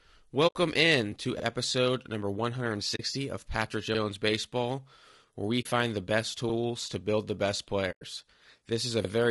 Welcome in to episode number 160 of Patrick Jones Baseball, where we find the best tools to build the best players. This is a very